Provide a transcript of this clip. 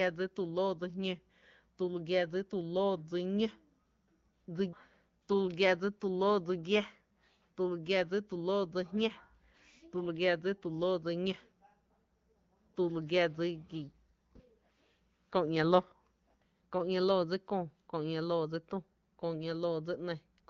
gia dsi tu lóó dsi jñǿǿ, tü lu gia dsi tu lóó dsi giⱥⱥ, tü lu gia dsi tu lóó dsi jñá, tü lu gia dsi tu lóó dsi ñó, kö ‘ña lóó. Kö ´ña loo dsi köö, Kö ´ña loo dsi tü, Kö ´ña loo dsi ‘ni,